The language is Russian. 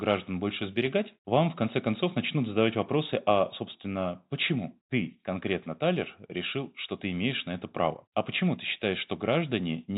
граждан больше сберегать, вам в конце концов начнут задавать вопросы, а, собственно, почему ты, конкретно Талер, решил, что ты имеешь на это право? А почему ты считаешь, что граждане не